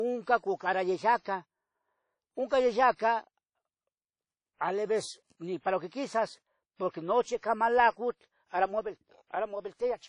oncan cucarah yehyaca, oncan yahyaca alevis para quiquisas porqui nochi ica malacutl (ruido de garganta) ara moviltia